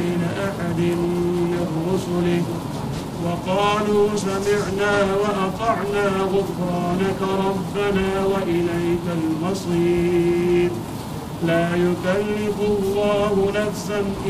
بين أحد من رسله وقالوا سمعنا وأطعنا غفرانك ربنا وإليك المصير لا يكلف الله نفسا